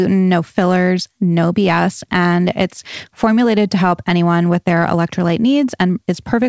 gluten, no fillers, no BS. And it's formulated to help anyone with their electrolyte needs and is perfectly